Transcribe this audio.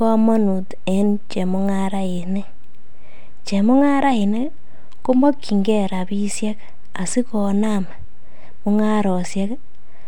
komonut en chemung'arainik, chemung'arainik komokyingen rabisiek asikonam mung'arosyek